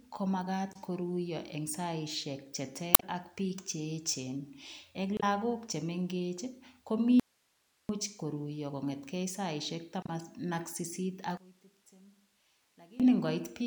komakat koruiyo eng saisiek che ter ak piik che eechen, eng lagok che mengech ii, komito chemuch koruiyo kongetkei saisiek taman ak sisit akoi tiptem, lakini ngoit piik